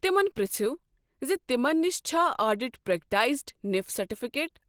تمن پرٛژھِو زِ تمن نِش چھا آڈِٹ پریكٹایزِنف سرٹفكیٹ ۔